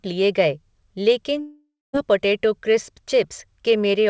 लिए गए, लेकिन पोटेटो क्रिस्प्स चिप्स के मेरे